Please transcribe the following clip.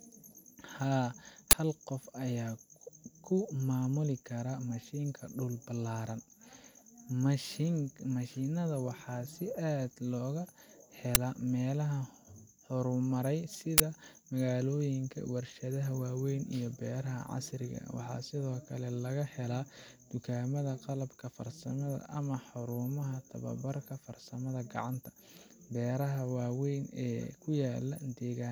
hal qof ayaa ku maamuli kara mashiinka dhul ballaaran. Mashiinnada waxaa si aad ah looga helaa meelaha horumaray sida magaalooyinka, warshadaha waaweyn, iyo beeraha casriga ah. Waxaa sidoo kale laga helaa dukaamada qalabka farsamada ama xarumaha tababarka farsamada gacanta. Beeraha waaweyn ee ku yaalla deegaannada